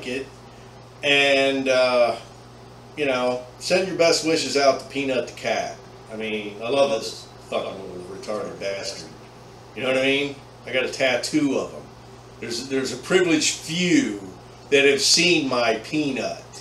it. And, uh, you know, send your best wishes out to Peanut the Cat. I mean, I love this fucking little retarded bastard. You know what I mean? I got a tattoo of them. There's, there's a privileged few that have seen my peanut.